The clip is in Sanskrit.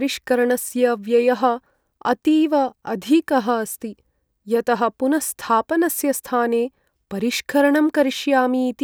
परिष्करणस्य व्ययः अतीव अधिकः अस्ति, यतः पुनःस्थापनस्य स्थाने परिष्करणं करिष्यामीति